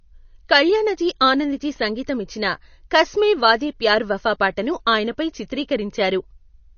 కల్యాణజీ ఆనందజీ సంగీతం ఇచ్చిన కస్మే వాదే ప్యార్ వఫా పాటను ఆయనపై చిత్రీకరించారు.